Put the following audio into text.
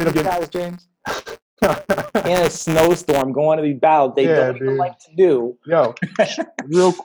these getting, guys, James? in a snowstorm going to these battles they yeah, don't dude. like to do. Yo, real